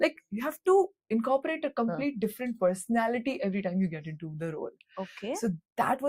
like you have to incorporate a complete huh. different personality every time you get into the role okay so that was